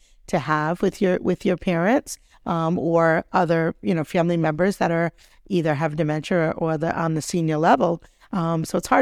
to have with your with your parents um, or other you know family members that are either have dementia or the on the senior level. Um, so it's hard